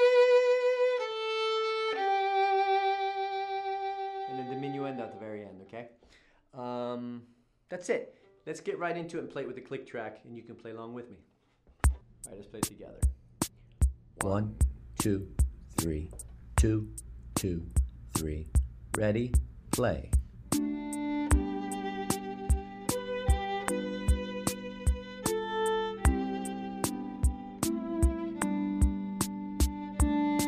And then the diminuendo at the very end, okay? Um, that's it. Let's get right into it and play it with the click track, and you can play along with me. All right, let's play it together. One, two, three two, two, three. Ready, play.